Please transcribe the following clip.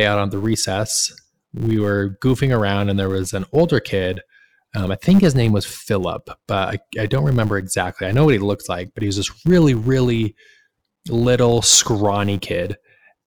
out on the recess, we were goofing around and there was an older kid um, I think his name was Philip, but I, I, don't remember exactly. I know what he looked like, but he was this really, really little, scrawny kid.